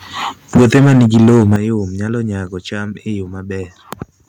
Puothe ma nigi lowo mayom nyalo nyago cham e yo maber